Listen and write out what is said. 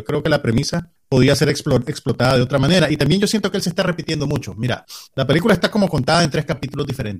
creo que la premisa podía ser explotada de otra manera. Y también yo siento que él se está repitiendo mucho. Mira, la película está como contada en tres capítulos diferentes.